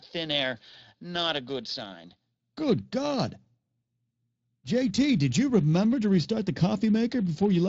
thin air. Not a good sign. Good God. JT, did you remember to restart the coffee maker before you